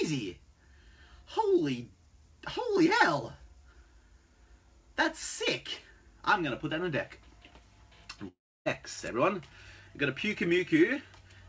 crazy. Holy, holy hell. That's sick. I'm going to put that in a deck. Dex, everyone. We've got a Pyukumuku,